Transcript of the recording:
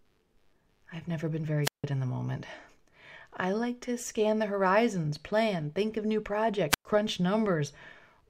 I've never been very good in the moment. I like to scan the horizons, plan, think of new projects, crunch numbers,